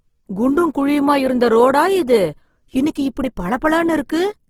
குண்டும் குழியுமா இருந்த ரோடா இது இன்னைக்கு இப்படி பளபளன்னு இருக்கு